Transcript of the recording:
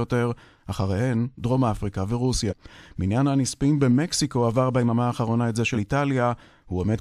ביותר, אחריהן דרום אפריקה ורוסיה. מניין הנספים במקסיקו עבר ביממה האחרונה את זה של איטליה, הוא עומד